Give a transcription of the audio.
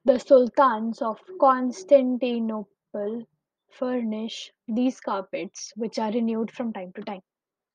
The sultans of Constantinople furnish these carpets, which are renewed from time to time.